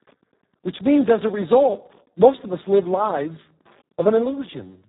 which means as a result, most of us live lives of an illusion.